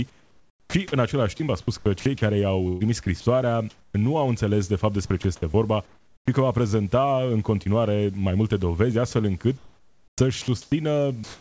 și, în același timp, a spus că cei care i-au trimis scrisoarea nu au înțeles, de fapt, despre ce este vorba și că va prezenta în continuare mai multe dovezi, astfel încât să-și susțină